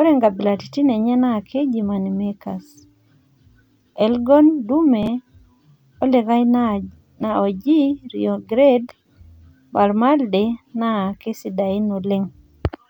Ore nkabilaritin enye naa keji money makers, Elgon ndume orkilie ooji Rio grande , marmande naa keisidan oleng